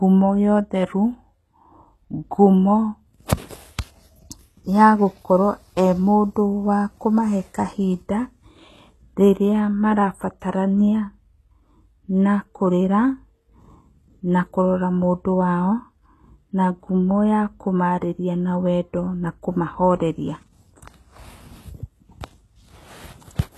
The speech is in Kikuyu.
ngumo ya ũtheru, ngumo ya gũkorwo e mũndũ wa kũmahe kahinda rĩrĩa marabatarania na kũrĩra na kũrora mũndũ wao na ngumo ya kũmarĩrĩa na wendo na kũmahoreria.